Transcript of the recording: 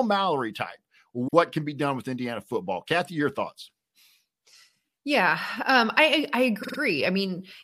Mallory type, what can be done with Indiana football. Kathy, your thoughts. Yeah, um, I I agree. I mean,